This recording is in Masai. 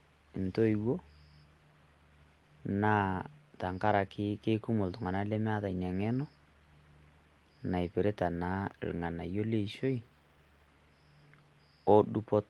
intoiwuo, naa tankaraki kekumok iltung'anak lemeeta ina ng'eno, naipirta naa irng'anayio leishoi, odupoto